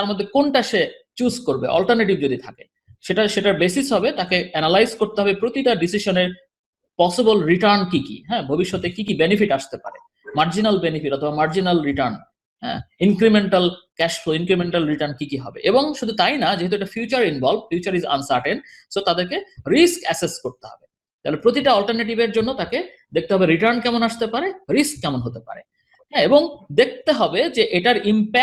মধ্যে কোনটা সে চুজ করবে অল্টারনেটিভ যদি থাকে সেটা সেটার বেসিস হবে তাকে অ্যানালাইজ করতে হবে প্রতিটা ডিসিশনের পসিবল রিটার্ন কি কি হ্যাঁ ভবিষ্যতে কি কি বেনিফিট আসতে পারে মার্জিনাল বেনিফিট অথবা মার্জিনাল রিটার্ন হ্যাঁ incremental cash flow incremental return কি কি হবে এবং শুধু তাই না যেহেতু এটা future involve future is uncertain so তাদেরকে রিস্ক অ্যাসেস করতে হবে তাহলে প্রতিটা অল্টারনেটিভের জন্য তাকে দেখতে হবে রিটার্ন কেমন আসতে পারে রিস্ক কেমন হতে পারে হ্যাঁ এবং দেখতে হবে যে এটার ইম্প্যাক্ট